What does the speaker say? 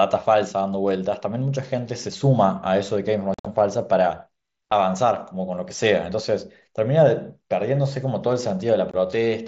data falsa dando vueltas, también mucha gente se suma a eso de que hay información falsa para avanzar como con lo que sea. Entonces termina de- perdiéndose como todo el sentido de la protesta